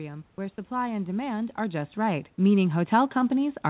where supply and demand are just right, meaning hotel companies are